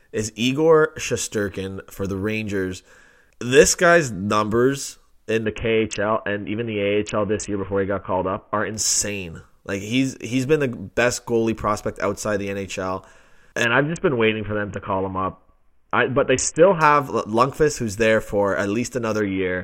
is Igor Shesterkin for the Rangers. This guy's numbers in the KHL and even the AHL this year before he got called up are insane. Like he's he's been the best goalie prospect outside the NHL, and I've just been waiting for them to call him up. I, but they still have Lundqvist, who's there for at least another year.